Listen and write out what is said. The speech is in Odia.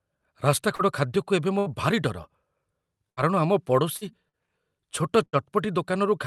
ରାସ୍ତାକଡ଼ ଖାଦ୍ୟକୁ ଏବେ ମୋର ଭାରି ଡର, କାରଣ ଆମ ପଡ଼ୋଶୀ ଛୋଟ ଚଟପଟି ଦୋକାନରୁ